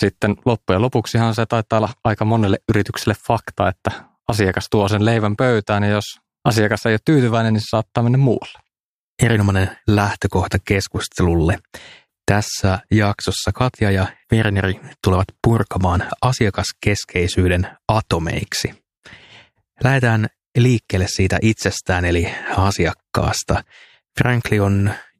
sitten loppujen lopuksihan se taitaa olla aika monelle yritykselle fakta, että asiakas tuo sen leivän pöytään ja jos asiakas ei ole tyytyväinen, niin se saattaa mennä muualle. Erinomainen lähtökohta keskustelulle. Tässä jaksossa Katja ja Werneri tulevat purkamaan asiakaskeskeisyyden atomeiksi. Lähdetään liikkeelle siitä itsestään eli asiakkaasta. Frankli on